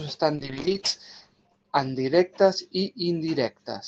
estan dividits en directes i indirectes.